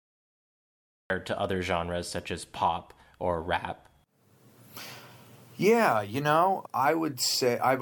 compared to other genres such as pop or rap yeah, you know, I would say I've